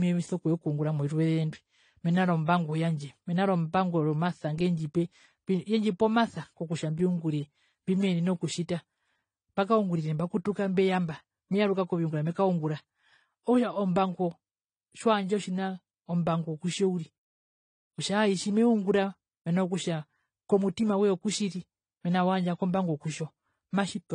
mbimeso kuyekungura moruveze nwi mena rombango yandje mena rombango yomasa ngendjipe yendjipe omasa kokutja mbiungure mbimenene okutjita mbakaungura mbakutuka mbeya mba meyaruka koviungura mekaungura okutja ombango tjiwandja otjina ombango kutjo uriri otja aahaa itji meungura mena rokutja komutima woye okutjiri mena kutja waandja ombango kutjo